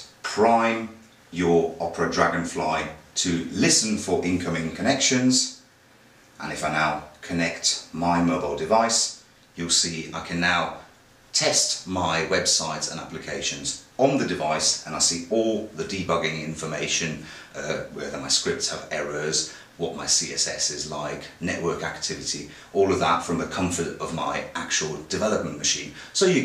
prime your Opera Dragonfly to listen for incoming connections. And if I now connect my mobile device, you'll see I can now test my websites and applications on the device and I see all the debugging information, uh, whether my scripts have errors, what my CSS is like, network activity, all of that from the comfort of my actual development machine. So you